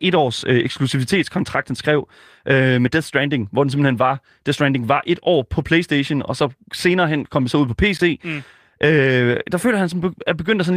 der års øh, eksklusivitetskontrakt, han skrev øh, med Death Stranding, hvor den simpelthen var, Death Stranding var et år på Playstation, og så senere hen kom det så ud på PC. Mm. Øh, der føler han, sådan, er begyndt at sådan